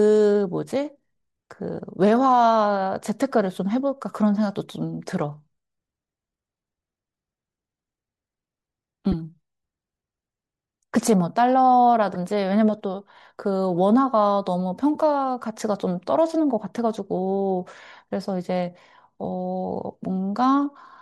그 뭐지? 그 외화 재테크를 좀 해볼까 그런 생각도 좀 들어. 응. 그치, 뭐, 달러라든지, 왜냐면 또, 그, 원화가 너무 평가 가치가 좀 떨어지는 것 같아가지고, 그래서 이제, 어, 뭔가,